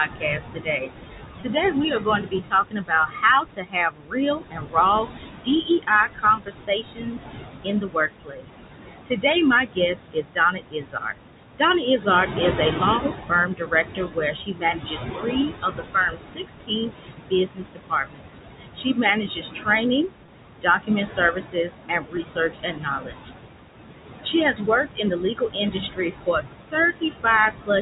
podcast today. Today, we are going to be talking about how to have real and raw DEI conversations in the workplace. Today, my guest is Donna Izard. Donna Izard is a law firm director where she manages three of the firm's 16 business departments. She manages training, document services, and research and knowledge. She has worked in the legal industry for 35 plus